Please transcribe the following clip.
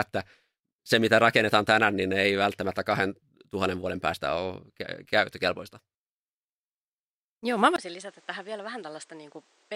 se, mitä rakennetaan tänään, niin ei välttämättä kahden tuhannen vuoden päästä ole käyttökelpoista. Joo, mä voisin lisätä tähän vielä vähän tällaista niin kuin